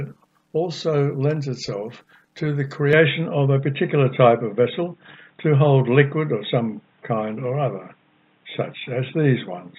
also lends itself to the creation of a particular type of vessel to hold liquid of some kind or other, such as these ones.